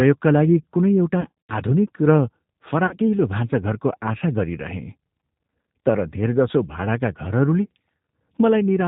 प्रयोगका लागि कुनै एउटा आधुनिक र फराकिलो भान्साघरको आशा गरिरहेँ तर धेर जसो भाडाका घरहरूले मलाई